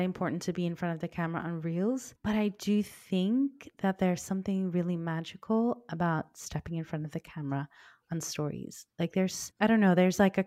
important to be in front of the camera on Reels, but I do think that there's something really magical about stepping in front of the camera on stories. Like there's I don't know, there's like a